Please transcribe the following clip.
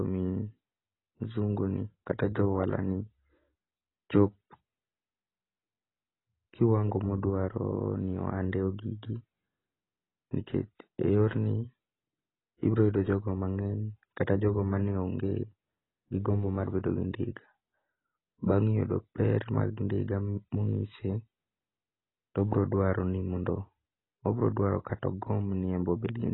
mi mzungu ni kata ja ohala ni chop kiwango modwaro ni ohande ogike. Nikech e yorni, ibro yudo jogo mang'eny kata jogo mane onge gi gombo mar bedo gi ndiga. Bang' yudo ber mag ndiga mong'ise to obroduaro ni mondo, obrodwaro katogomb ni embobed gi